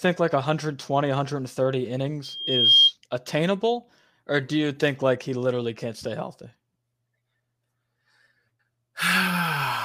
think like 120 130 innings is attainable or do you think like he literally can't stay healthy?